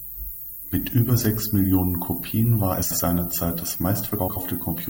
Mit über sechs Millionen Kopien war es seinerzeit das meistverkaufte